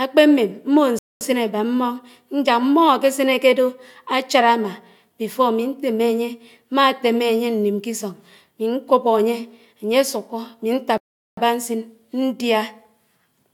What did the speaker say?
àkpémém mmó ñsin ábá mmóñ, ñják mmóñ ákésinéké dó áchád ámà before ámí ñtémé ànyé, mmá témè ányé ñnún kisóñ àmí ñkwóbó ányé, ányé súkù, ámí ñtábá ñsin ñdiá.